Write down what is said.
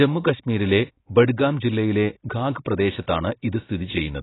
ജമ്മു കശ്മീരിലെ ബഡ്ഗാം ജില്ലയിലെ ഖാഗ് പ്രദേശത്താണ് ഇത് സ്ഥിതി ചെയ്യുന്നത്.